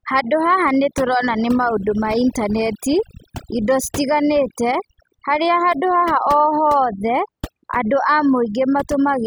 Handũ haha nĩ tũrona nĩ maũndũ ma intaneti, indo citiganĩte, harĩa handũ haha o hothe, andũ a mũingĩ matũmagĩra,